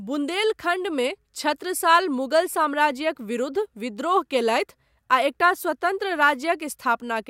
बुंदेलखण्डमे छत्रसाल मुगल साम्राज्यक विरुद्ध विद्रोह कयलथि आ एकटा स्वतन्त्र राज्यक स्थापना